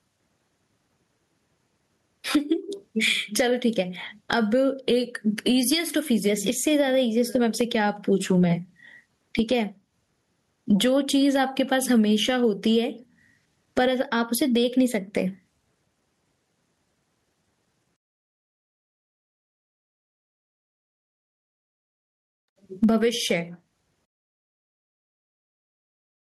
चलो ठीक है अब एक इजिएस्ट ऑफ इजिएस्ट इससे ज्यादा इजिएस्ट तो मैं आपसे क्या पूछूं मैं ठीक है जो चीज आपके पास हमेशा होती है पर आप उसे देख नहीं सकते भविष्य